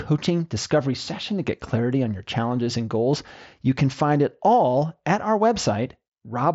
coaching discovery session to get clarity on your challenges and goals, you can find it all at our website,